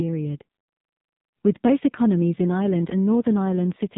period. With both economies in Ireland and Northern Ireland sitting